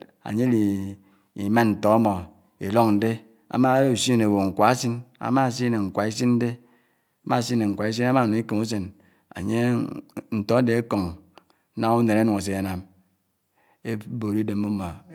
ányè áli imaan ntò ámò ilòng dè. ama lòsine lo nkwa anye asin. ámáisinè nkwa isin de. ama isine nkwa isin ámánung ikém usén ányè ntó ádè èkòngò nà unen ánuk ásè nám. èbuòd idèm mmèmò